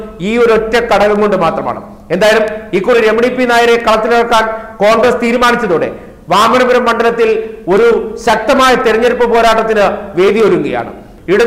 ഈ ഒരു ഒറ്റ ഘടകം കൊണ്ട് മാത്രമാണ് എന്തായാലും ഇക്കുറി രമണി പി നായരെ കളത്തിലിറക്കാൻ കോൺഗ്രസ് തീരുമാനിച്ചതോടെ വാമനപുരം മണ്ഡലത്തിൽ ഒരു ശക്തമായ തെരഞ്ഞെടുപ്പ് പോരാട്ടത്തിന് വേദിയൊരുങ്ങുകയാണ്